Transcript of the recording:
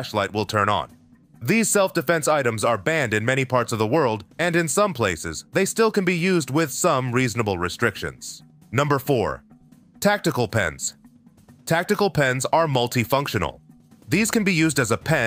flashlight will turn on. These self-defense items are banned in many parts of the world, and in some places, they still can be used with some reasonable restrictions. Number 4. Tactical Pens Tactical pens are multifunctional. These can be used as a pen